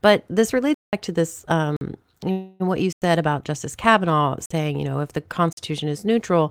But this relates back to this um, you know, what you said about Justice Kavanaugh saying, you know, if the Constitution is neutral,